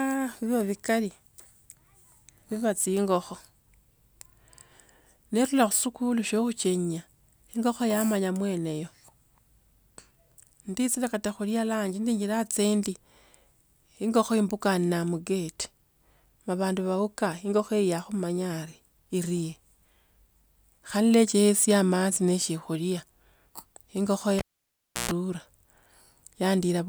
viba vikali, viba ching'okho. Nekhula khusukuli sye kuchenya, ingokho yamanya mwene yo. Ndechile kata khulia lunch, ninchinjira tsendi. Ingokho imbukania mgate, mpa bhandu bauka ingokho iya mayai, erii. Khale nechesia maachi nichukhuria, ingokho sura, yaandila